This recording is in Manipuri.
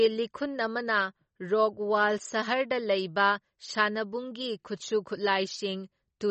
ꯂꯤꯈꯨꯟ ꯑꯃꯅ ꯔꯣꯛꯋꯥꯜ ꯁꯍꯔꯗ ꯂꯩꯕ ꯁꯥꯟꯅꯕꯨꯡꯒꯤ ꯈꯨꯠꯁꯨ ꯈꯨꯠꯂꯥꯏꯁꯤꯡ